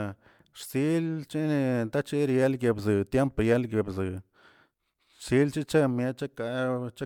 xsil chenetachiria guelguebzelə tiempeki lgazel sel chochan miechakaa